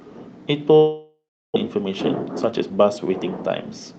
it information such as bus waiting times